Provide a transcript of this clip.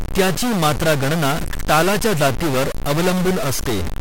त्याची मात्रागणना तालाच्या जातीवर अवलंबून असते.